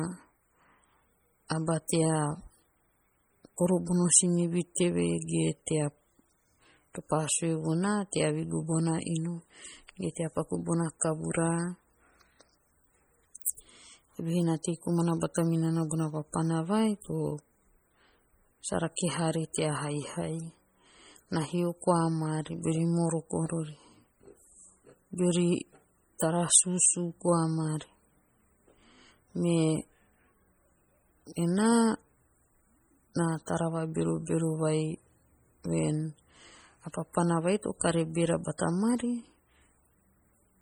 aba tea koro bono sinivi teve ge to pa sue vonaa tea vigu bona inu. ge tea paku bona kavura. Eve he na tei komana bata ni haihai. na hio koa maari beori moroko rori. beari tara susu koa maari. Me benaa naa tara va berobero bata maari